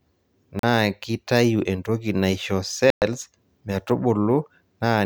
naa kitayu entoki naisho cells metubulu naa